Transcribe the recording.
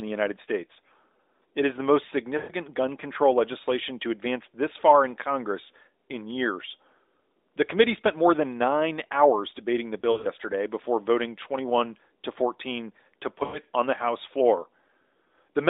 the United States. It is the most significant gun control legislation to advance this far in Congress in years. The committee spent more than nine hours debating the bill yesterday before voting 21 to 14 to put it on the House floor. The